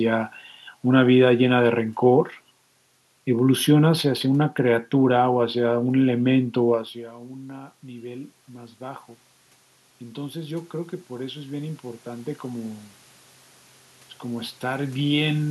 una vida llena de rencor, evolucionas hacia una criatura o hacia un elemento o hacia un nivel más bajo. Entonces yo creo que por eso es bien importante como, pues, como estar bien